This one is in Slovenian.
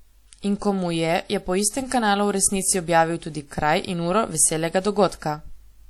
In ko mu je, je po istem kanalu v resnici objavil tudi kraj in uro veselega dogodka.